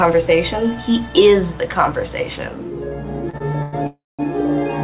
conversation? He is the conversation.